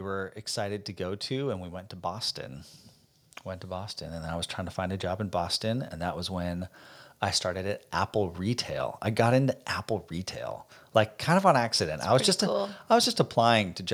were excited to go to, and we went to Boston. Went to Boston, and I was trying to find a job in Boston, and that was when I started at Apple Retail. I got into Apple Retail like kind of on accident. That's I was just cool. a, I was just applying to